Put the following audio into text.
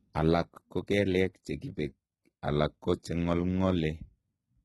Alak ko kelek chekibek alako cheng'olng'ole